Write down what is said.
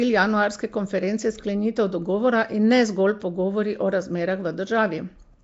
cilj januarske konference sklenitev dogovora in ne zgolj pogovori o razmerah v državi.